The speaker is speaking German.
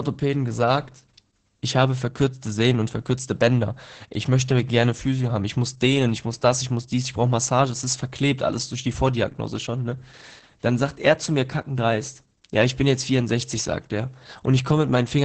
Orthopäden gesagt, ich habe verkürzte Sehnen und verkürzte Bänder. Ich möchte gerne Physio haben. Ich muss dehnen, ich muss das, ich muss dies, ich brauche Massage. Es ist verklebt, alles durch die Vordiagnose schon. Ne? Dann sagt er zu mir kackendreist, ja, ich bin jetzt 64, sagt er. Und ich komme mit meinen Fingern